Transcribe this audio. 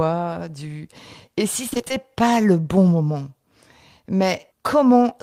vois, du et si c'était pas le bon moment. Mais Comment